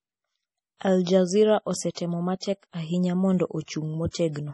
Al Jazeera osetemo matek ahinya mondo ochung ' motegno.